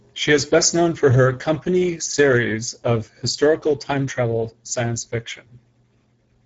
She is best known for her "Company" series of historical time travel science fiction.